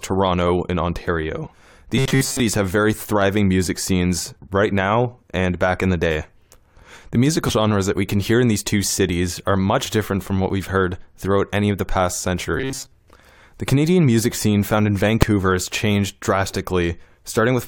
Toronto in Ontario. These two cities have very thriving music scenes right now and back in the day. The musical genres that we can hear in these two cities are much different from what we've heard throughout any of the past centuries. The Canadian music scene found in Vancouver has changed drastically, starting with